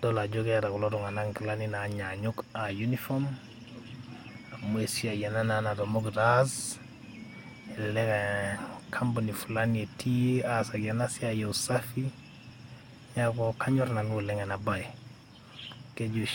idol ajo keeta kulo tung'anak inkilani nanyanyuk aa uniform amu esiai ena naa natamokito aas elelek enkampuni fulani etii asaki ena siai e usafi niaku kanyorr nanu oleng ena baye keji